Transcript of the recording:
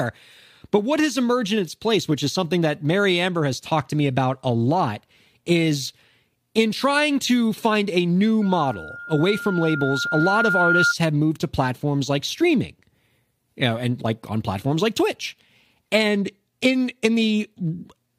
But what has emerged in its place, which is something that Mary Amber has talked to me about a lot, is in trying to find a new model away from labels, a lot of artists have moved to platforms like streaming, you know, and like on platforms like Twitch. And in in the